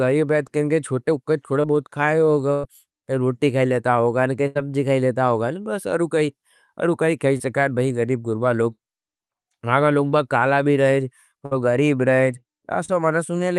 गरीब हज। कि उनके चोटे उपके चोटे बहुत खाईड होगा कि रूटी खाई लेता होगा। कि सबजी खाई लेता होगा। अरु कही अरु कही कही सकाईड भाई गरीब गुर्बा लोग माँगा लोगबाग काला भी रहेज। परोग गरीब रहेज आशो माँगा सुने